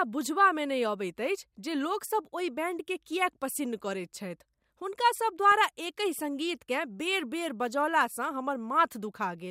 बुझबामे नहि अबैत अछि जे लोकसभ ओहि बैंडकेँ किएक पसिन्न करैत छथि। हुनकासभ द्वारा एकहि सङ्गीतकेँ बेर बेर बजौलासँ हमर माथ दुखा गेल।